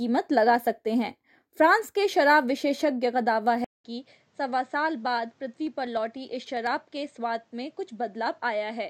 कीमत लगा सकते हैं फ्रांस के शराब विशेषज्ञ का दावा है कि सवा साल बाद पृथ्वी पर लौटी इस शराब के स्वाद में कुछ बदलाव आया है